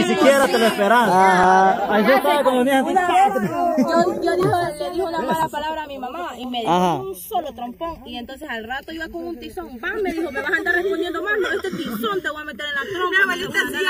siquiera te lo esperan. yo, le dije una mala palabra a mi mamá y me dio un solo trompón. Y entonces al rato iba con un tizón. Va, me dijo, me vas a andar respondiendo más. este tizón te voy a meter en la trompa. Mi abuelita